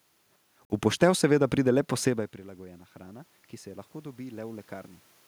V poštev seveda pride le posebej prilagojena hrana, ki se je lahko dobi le v lekarni.